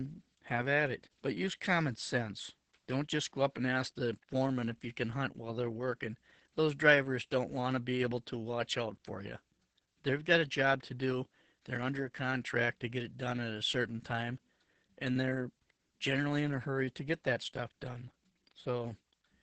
have at it. But use common sense. Don't just go up and ask the foreman if you can hunt while they're working. Those drivers don't want to be able to watch out for you. They've got a job to do. They're under a contract to get it done at a certain time, and they're generally in a hurry to get that stuff done. So